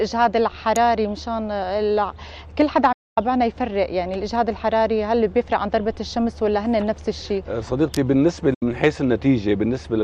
والاجهاد الحراري مشان ال... كل حدا عم يتابعنا يفرق يعني الاجهاد الحراري هل بيفرق عن ضربه الشمس ولا هن نفس الشيء آه، صديقتي بالنسبه من حيث النتيجه بالنسبه